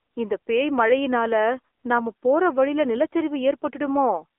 இந்த பேய் மழையினால நாம போற வழில நிலச்சரிவு ஏற்பட்டுடுமோ...